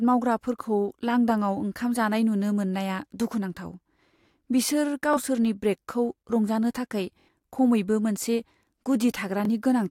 मावग्राफोरखौ लांदाङाव ओंखाम जानाय नुनो मोननाया दुखुनांथाव। बिसोर गावसोरनि ब्रेकखौ रंजानो थाखाय खमैबो मोनसे गुदि थाग्रानि गोनांथि